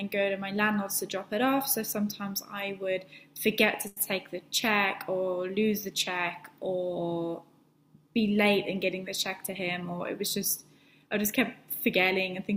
then go to my landlords to drop it off. So sometimes I would forget to take the check or lose the check or be late in getting the check to him, or it was just, I just kept forgetting and things